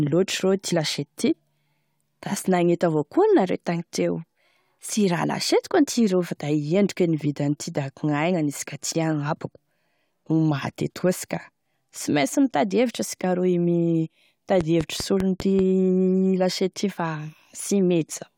loatry rô ty lasiety ty, da sy nagnety avao koa anareo tagny teo, sy raha lasetiko an'ity rô fa da iendriko e nividy an'ity da ankognaia gnanisika ty agny abako, maty etoa asika, sy mainsy mitady hevitra asika roy, mi- mitady hevitra solon'ity lasiety ity fa sy mety za.